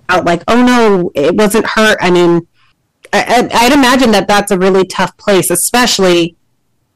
like, oh no, it wasn't her. I mean, I, I, would imagine that that's a really tough place, especially